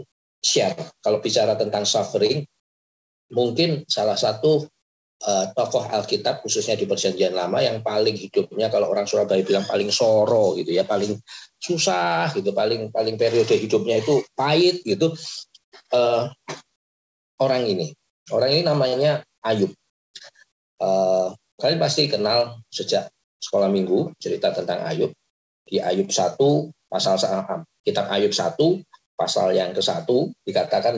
share kalau bicara tentang suffering, mungkin salah satu uh, tokoh Alkitab khususnya di Perjanjian Lama yang paling hidupnya kalau orang Surabaya bilang paling soro gitu ya, paling susah gitu, paling paling periode hidupnya itu pahit gitu. Uh, orang ini. Orang ini namanya Ayub. Uh, kalian pasti kenal sejak sekolah minggu cerita tentang Ayub. Di Ayub 1 pasal ah, kitab Ayub 1 pasal yang ke-1 dikatakan